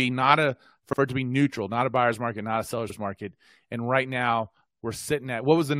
be not a for it to be neutral not a buyer's market not a seller's market and right now we're sitting at what was the